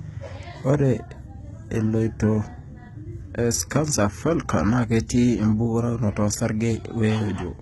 ore elioto e ecanser evalver na ketii embukoroto osarge weojo.